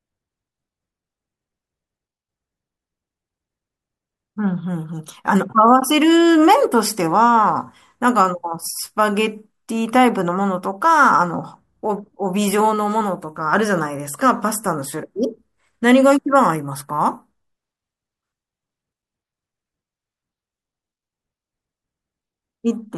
うんうんうん。あの、合わせる麺としては、なんかあの、スパゲッティタイプのものとか、あの、お、帯状のものとかあるじゃないですか、パスタの種類。何が一番合いますか